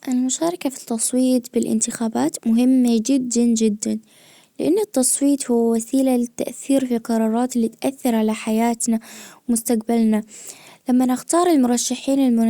المشاركة في التصويت بالانتخابات مهمة جدا جدا. لان التصويت هو وسيلة للتأثير في القرارات اللي تأثر على حياتنا ومستجبلنا. لما نختار المرشحين